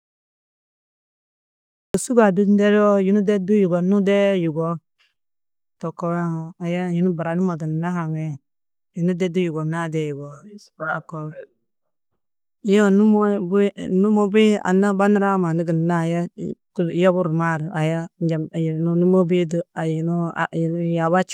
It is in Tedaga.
sûgu-ã du ndedoo yunu de du yugonnú dee yugó to koo aã. Aya yunu baranuma gunna haŋiĩ, yunu de du yugonnãá de yugó a akoo. Yoo numo bui-ĩ e numo bui-ĩ anna ba nurã mannu gunna aya yeburu maaru aya numo bui-ĩ du a yunu yaaba